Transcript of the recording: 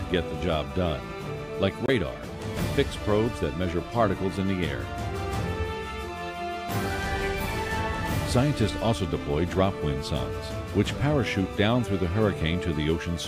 get the job done, like radar and fixed probes that measure particles in the air Scientists also deploy drop wind sondes, which parachute down through the hurricane to the ocean